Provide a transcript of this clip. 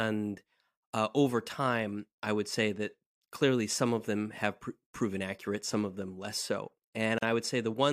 And uh, over time, I would say that clearly some of them have pr- proven accurate, some of them less so. And I would say the ones